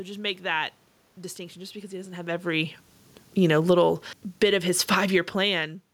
just make that distinction. Just because he doesn't have every, you know, little bit of his five year plan